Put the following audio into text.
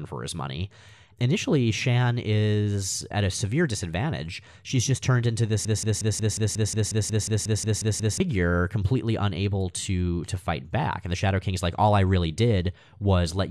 for his money. Initially, Xi'an is at a severe disadvantage. She's just turned into this figure completely unable to to fight back and the shadow king is like all i really did was let